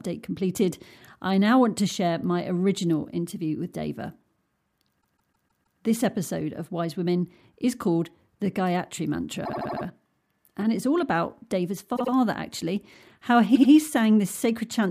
update completed, I now want to share my original interview with Deva. This episode of Wise Women is called the Gayatri Mantra. And it's all about Deva's father, actually, how he sang this sacred chant